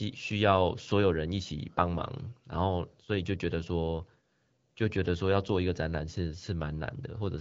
需要所有人一起帮忙，然后所以就觉得说。就觉得说要做一个展览其实是蛮难的，或者